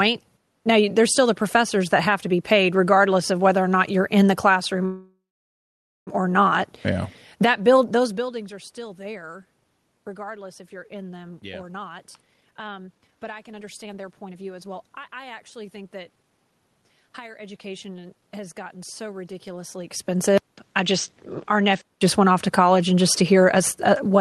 point. Now you, there's still the professors that have to be paid regardless of whether or not you're in the classroom or not. Yeah. That build those buildings are still there regardless if you're in them yeah. or not. Um, but I can understand their point of view as well. I, I actually think that higher education has gotten so ridiculously expensive. I just, our nephew just went off to college, and just to hear us uh, what